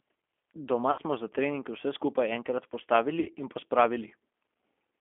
Doma smo za trening vse skupaj enkrat postavili in pospravili.